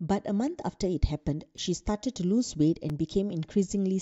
but a month after it happened she started to lose weight and became increasingly